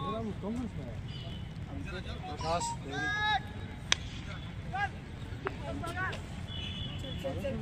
कौन सा चल चल